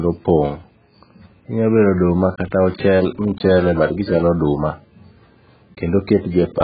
opong'. Onyalo bedo oduma kata michele but gichalo oduma. Kendo oketgi e